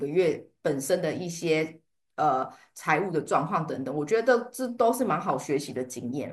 个月本身的一些呃财务的状况等等。我觉得这都是蛮好学习的经验